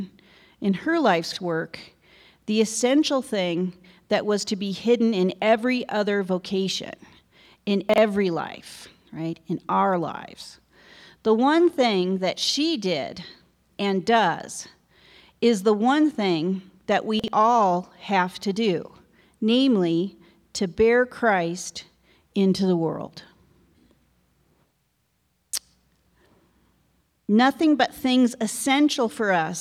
in her life's work, the essential thing that was to be hidden in every other vocation, in every life, right? In our lives. The one thing that she did and does is the one thing that we all have to do, namely, to bear Christ into the world. Nothing but things essential for us